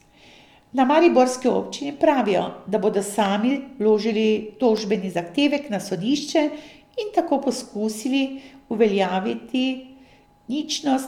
Na mariborski občini pravijo, da bodo sami vložili tožbeni zahtevek na sodišče in tako poskusili uveljaviti ničnost